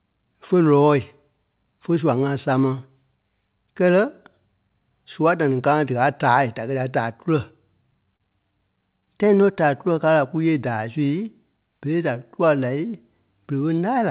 Fé lɔɔ̂i, fé sua-ŋa sáma, kɛ́lɛ, sua da-ni káa naa díkaa tâai da kɛ dîa taa tulɛ. Tãi nɔ́ taa tulɛ káa la kúyêei daai sui berei da tûa lai bere ɓé ńâai